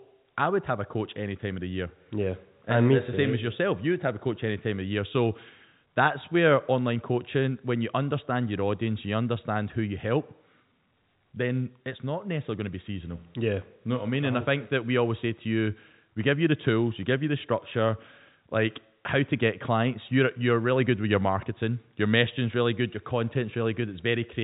I would have a coach any time of the year. Yeah. And, it's the same as yourself. You'd have a coach any time of the year. So that's where online coaching, when you understand your audience, you understand who you help, then it's not necessarily going to be seasonal. Yeah. You know what I mean? And I think that we always say to you, we give you the tools, we give you the structure, like how to get clients. You're you're really good with your marketing. Your messaging's really good, your content's really good, it's very creative,